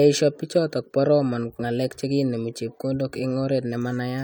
kaesha bichotok bo roman ng'alek chekinemu chepkondok eng oret nemayanat